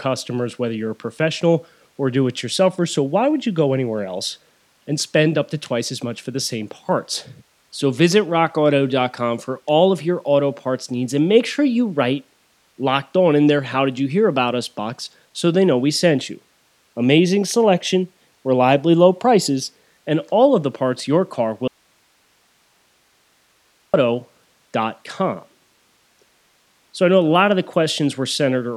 customers, whether you're a professional or do it yourselfer. So, why would you go anywhere else and spend up to twice as much for the same parts? So, visit rockauto.com for all of your auto parts needs and make sure you write locked on in their How Did You Hear About Us box so they know we sent you. Amazing selection, reliably low prices, and all of the parts your car will rockauto.com. So I know a lot of the questions were centered